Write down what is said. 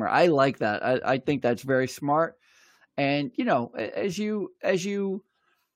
I like that. I, I think that's very smart. And you know, as you as you